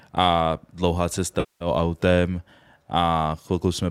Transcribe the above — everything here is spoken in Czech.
a dlouhá cesta, autem a chvilku jsme